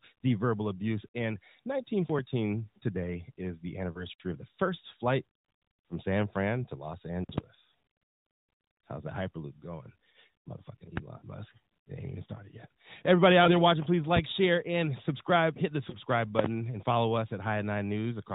the verbal abuse. And 1914 today is the anniversary of the first flight from San Fran to Los Angeles. How's that Hyperloop going? Motherfucking Elon Musk. It ain't even started yet. Everybody out watching, please like, share, and subscribe. Hit the subscribe button and follow us at High Nine News across